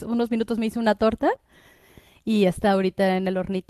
unos minutos me hice una torta y está ahorita en el hornito.